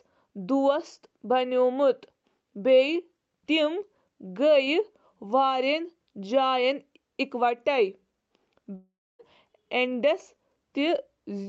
تۄہہِ چھا کینٛہہ